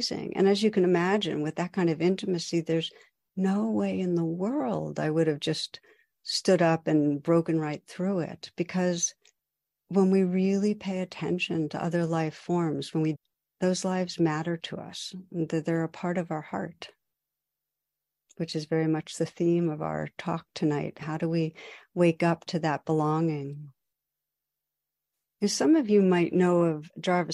amazing. And as you can imagine, with that kind of intimacy, there's no way in the world I would have just stood up and broken right through it because when we really pay attention to other life forms, when we those lives matter to us, that they're a part of our heart, which is very much the theme of our talk tonight. How do we wake up to that belonging? some of you might know of Jarvis